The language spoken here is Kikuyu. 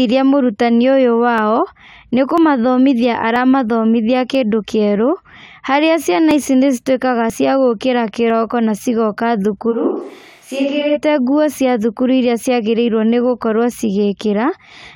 mũrutani ũyũ wao, nĩ kũmathomithia aramathomithia kĩndũ kĩerũ, harĩa ciana ici nĩ cituĩkaga cia gũkĩra kĩroko na cigoka thukuru, ciĩkĩrĩte nguo cia thukuru irĩa ciagĩrĩirwo nĩgũkorwo cigĩkĩra,